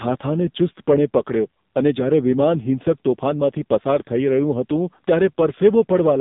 હાથાને ચુસ્તપણે પકડ્યો અને જ્યારે વિમાન હિંસક તોફાનમાંથી પસાર થઈ રહ્યું હતું, ત્યારે પરસેવો પડવા